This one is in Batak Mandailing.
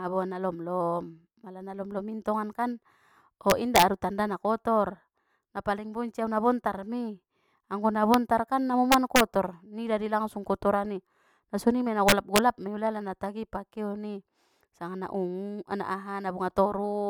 mabo na lomlom pala na lomlomi ntongan kan o inda aru tanda na kotor na paling bonci au na bontar mei anggo na bontarkan na momoan kotor nida dei langsung kotoran i nasoni mei na golap golap mei ulala na tagi pakeoni sanga na ungu na aha na bunga torung